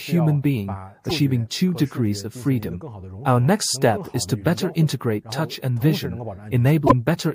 human being, achieving two degrees of freedom. Our next step is to better integrate touch and vision, enabling better